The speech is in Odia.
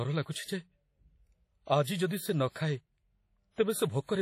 ଡର ଲାଗୁଛି ଯେ ଆଜି ଯଦି ସେ ନ ଖାଏ ତେବେ ସେ ଭୋକରେ